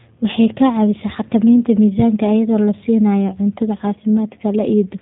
Waxay ka caawisaa xakamaynta miisaanka iyadoo la siinayo cunto caafimaad leh oo